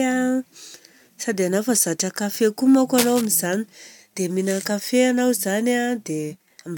a, sady anao efa zatra kafe koa manko anao amizany, dia minagna kafe anao izany a, dia